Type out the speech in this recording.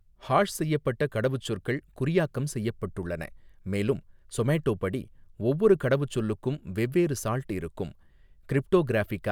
hash செய்யப்பட்ட கடவுச்சொற்கள் குறியாக்கம் செய்யப்பட்டுள்ளன, மேலும் சொமேட்டோப் படி, ஒவ்வொரு கடவுச்சொல்லுக்கும் வெவ்வேறு 'சால்ட்' இருக்கும், கிரிப்டோகிராஃபிக்காக,